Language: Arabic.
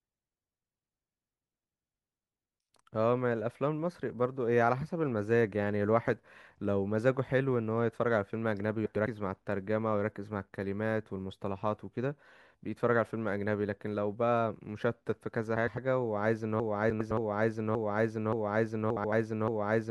اه ما الافلام المصري برضو ايه على حسب المزاج يعني الواحد لو مزاجه حلو ان هو يتفرج على فيلم اجنبي ويركز مع الترجمة ويركز مع الكلمات والمصطلحات وكده بيتفرج على فيلم اجنبي لكن لو بقى مشتت في كذا حاجة وعايز ان هو